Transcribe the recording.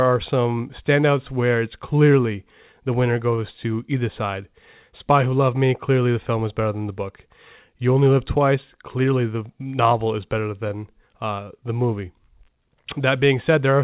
are some standouts where it's clearly the winner goes to either side. Spy Who Loved Me, clearly the film was better than the book. You Only Live Twice, clearly the novel is better than uh, the movie. That being said, there are